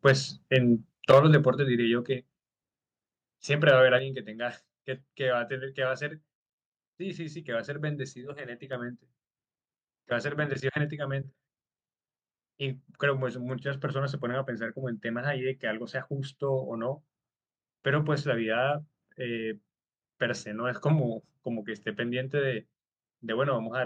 pues en todos los deportes diría yo que siempre va a haber alguien que tenga, que, que va a tener, que va a ser Sí, sí, sí, que va a ser bendecido genéticamente, que va a ser bendecido genéticamente. Y creo que pues, muchas personas se ponen a pensar como en temas ahí de que algo sea justo o no, pero pues la vida eh, per se no es como, como que esté pendiente de, de, bueno, vamos a